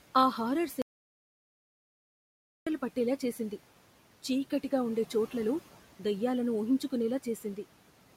ఆ హారర్ చెమటలు పట్టేలా చేసింది, చీకటిగా ఉండే చోట్లలో దయ్యాలను ఊహించుకునేలా చేసింది.